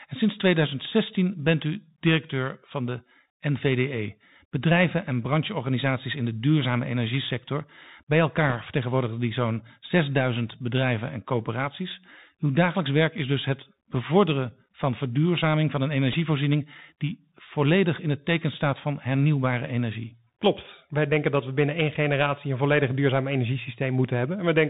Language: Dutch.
En sinds 2016 bent u directeur van de NVDE. Bedrijven en brancheorganisaties in de duurzame energiesector. Bij elkaar vertegenwoordigen die zo'n 6000 bedrijven en coöperaties. Uw dagelijks werk is dus het bevorderen van verduurzaming van een energievoorziening die volledig in het teken staat van hernieuwbare energie. Klopt. Wij denken dat we binnen één generatie een volledig duurzaam energiesysteem moeten hebben. En we denken